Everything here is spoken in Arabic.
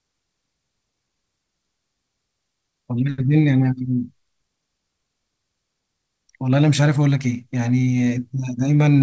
والله الدنيا يعني والله انا مش عارف اقول لك ايه يعني أنت دايما